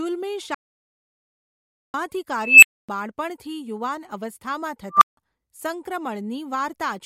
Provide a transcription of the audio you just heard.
જુલમી ધર્માધિકારીના બાળપણથી યુવાન અવસ્થામાં થતા સંક્રમણની વાર્તા